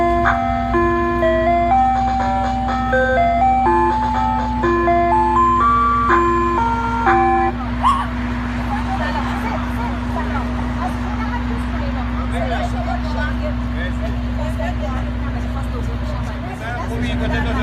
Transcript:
Three dollar.